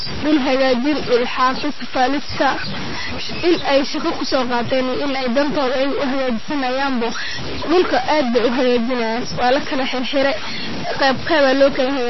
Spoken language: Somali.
dulhagajin kulaxaqis, falista, inay shaqa kusoqaten inay dantoda ayag u hagajisanay bo dulka ad u hagajinayin bo dulka ad bay u hagajinay walaka hirhire, qebqeb alokalahagajiye.